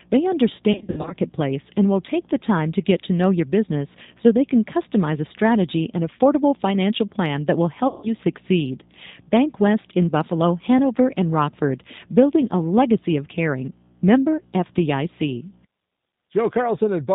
They understand the marketplace and will take the time to get to know your business so they can customize a strategy and affordable financial plan that will help you succeed. Bank West in Buffalo, Hanover, and Rockford, building a legacy of caring. Member FDIC. Joe Carlson at